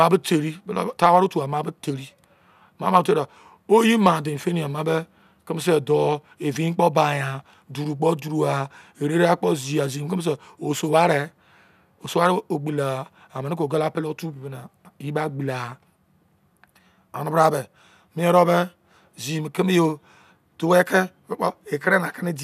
bo teri ta ware otu ama bo teri ma ma te do oyi ma den fini ama be keme se dou evin kpo ba yan, duru kpo duruai ere ra kpo zi ya zi keme se o so ware ogbi la ha ane ke ogula otu be be na eye ba gbologha ane bra me miyo be zi mi keme yo duwoe ke ekere na keme di